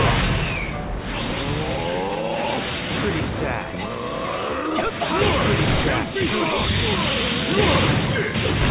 sad.